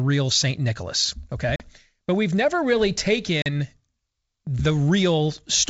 real St. Nicholas, okay? But we've never really taken the real